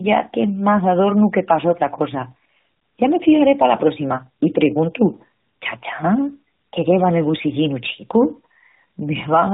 ya qu'es más d'adornu que pa sotra cosa. Ya me fixaré pala próssima i perguntu: chacha, que llevas en el bolsilllinu chicu? Me van